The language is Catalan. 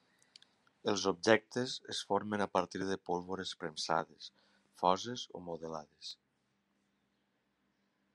Els objectes es formen a partir de pólvores premsades, foses o modelades.